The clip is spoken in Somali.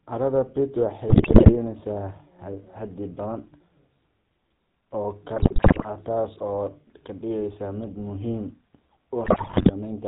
Carrada peat waxay kaydisaa xaddi badan oo kaarboon ah, taasoo ka dhigaysa mid muhiim u ah xakamaynta